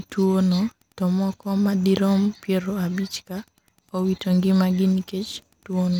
tuwo no to moko madirom piero abich ka owito ngimagi nikech tuwo